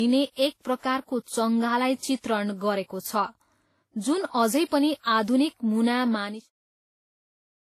भनिने एक प्रकारको चङ्गालाई चित्रण गरेको छ, जुन अझै पनि आधुनिक मुना मानिसहरूले प्रयोग